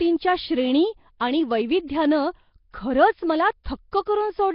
श्रेणी आणि वैविध्यानं खरंच मला थक्क करून